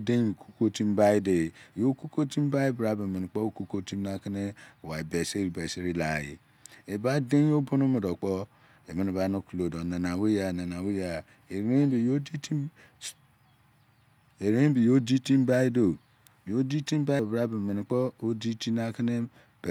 kukotimi bai de, yokukotimi baibrabe mene kpo okuko timinakene waitimi besevi besevi laeh, eba dein obuni midokpo emene beni okulodo nanaowei ya manaowei ya erein be yo oditimi erein be yo oditimi baido yo ditimi bai do bra be me kpo ode timi